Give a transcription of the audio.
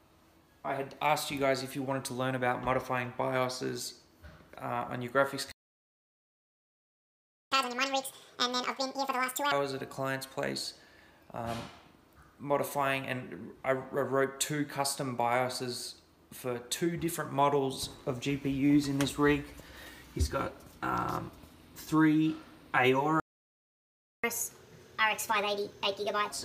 I had asked you guys if you wanted to learn about modifying BIOSes uh, on your graphics cards, on your mining rigs, and then I've been here for the last two hours at a client's place um, modifying, and I, wrote two custom BIOSes for two different models of GPUs in this rig. He's got um, three Aorus RX 580 8 gigabytes